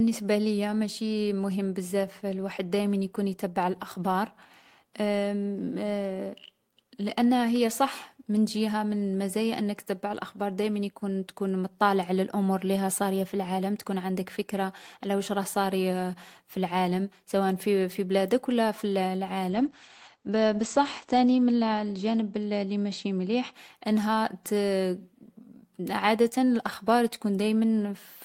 بالنسبة ليا ماشي مهم بزاف الواحد دايما يكون يتبع الأخبار. مـ لأنها هي صح من جهة من المزايا انك تّبع الأخبار دايما تكون مطّلع على الأمور لي راها صارية في العالم تكون عندك فكرة على واش راه صاري في العالم، سواء في في بلادك و لا في الـ العالم. بـ بصح تاني من الـ الجانب الـ لي ماشي مليح أنها تـ عادة الأخبار تكون دايما في